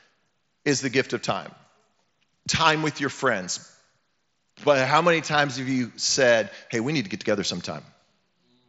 is the gift of time. Time with your friends. But how many times have you said, hey, we need to get together sometime?